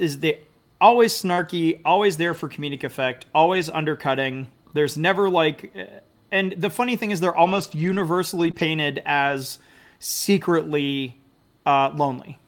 is they always snarky, always there for comedic effect, always undercutting. There's never like, eh, and the funny thing is they're almost universally painted as secretly uh, lonely.